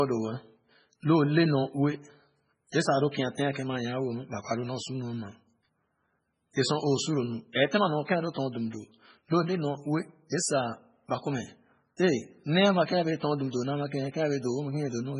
doo-ah loo le nyor-ue é sa a lo kia tèn a keimama a nwah wo ama ba kɔ alo nɔr a su nu ama ẽ sur o su lo ny ee toma nɔr kɔ alo tɔn dum doo loo le nyor-we ẽ sa ba kɔ me ẽ nee ama kèn a bee tɔr dum doo na makèn bee doo wo kèn a bee doo wo